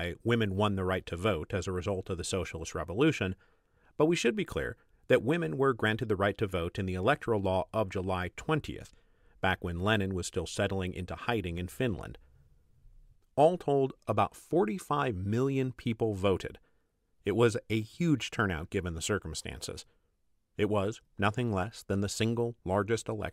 women won the right to vote as a result of the Socialist Revolution, but we should be clear that women were granted the right to vote in the electoral law of July 20th, back when Lenin was still settling into hiding in Finland. All told, about 45 million people voted. It was a huge turnout given the circumstances. It was nothing less than the single largest election